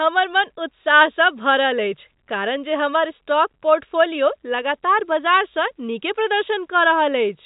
हमर मन उत्साहसँ भरल अछि कारण जे हमर स्टॉक पोर्टफोलियो लगातार बजारसँ नीके प्रदर्शन कऽ रहल अछि।